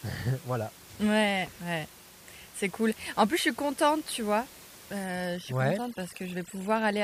voilà. Ouais, ouais. C'est cool. En plus, je suis contente, tu vois, je suis contente parce que je vais pouvoir aller